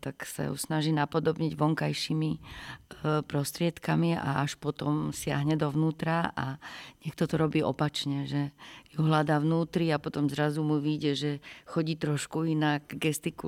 tak sa ju snaží napodobniť vonkajšími e, prostriedkami a až potom siahne dovnútra a niekto to robí opačne, že ju hľadá vnútri a potom zrazu mu vyjde, že chodí trošku inak, gestikuluje